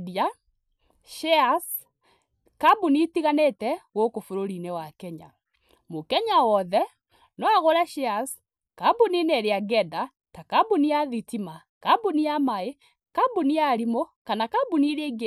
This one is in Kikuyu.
kwendia shares kambuni itiganĩte gũkũ bũrũri-inĩ wa Kenya, mũkenya o wothe, no agũre shares kambuni-inĩ ĩrĩa angĩenda ta kambuni ya thitima, kambuni ya maĩ, kambuni ya arimũ kana kambuni iria ingĩ